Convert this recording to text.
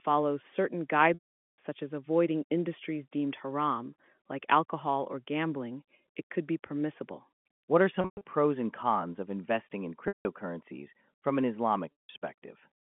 follows certain guidelines, such as avoiding industries deemed haram, like alcohol or gambling, it could be permissible. What are some of the pros and cons of investing in cryptocurrencies from an Islamic perspective?